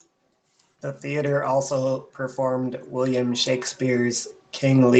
The theater also performed William Shakespeare's "King Lear"